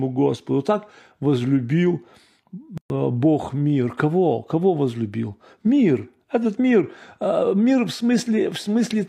Господу, так возлюбил э, Бог мир. Кого? Кого возлюбил? Мир. Этот мир, э, мир в смысле, в смысле